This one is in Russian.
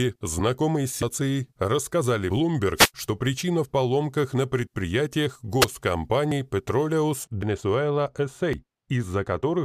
знакомые с ситуацией, рассказали Bloomberg, что причина в поломках на предприятиях госкомпании Petroleus de Venezuela SA, из-за которых